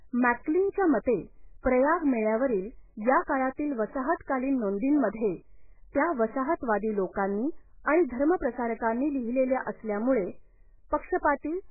मॅकक्लीनच्या मते, प्रयाग मेळ्यावरील या काळातील वसाहतकालीन नोंदींमध्ये, त्या वसाहतवादी लोकांनी आणि धर्मप्रसारकांनी लिहिलेल्या असल्यामुळे, पक्षपाती